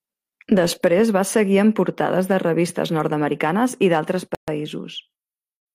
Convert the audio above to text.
Després va seguir en portades de revistes nord-americanes i d'altres països.